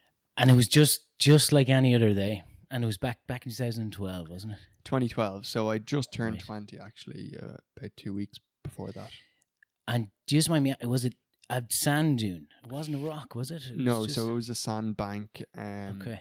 and it was just just like any other day, and it was back back in 2012, wasn't it? 2012. So I just turned right. 20 actually, uh, about two weeks before that. And do you just mind me? Was it a sand dune? It wasn't a rock, was it? it was no, just... so it was a sandbank. Um, okay.